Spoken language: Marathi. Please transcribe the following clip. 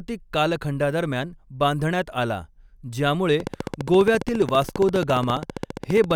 कालखंडादरम्यान बांधण्यात आला, ज्यामुळे गोव्यातील वास्को द गामा हे